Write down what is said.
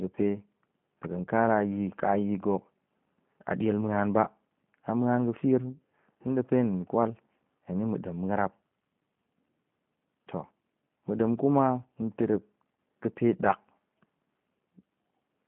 ga̱fe ɗe ga̱ kara yi ka yi ga̱ a diel muan ba, a muan ga̱ fier in pe hen din kwal, hen ni mu ɗem ma̱rap. To mu ɗem kuma tarep ga̱pe ɗa̱k,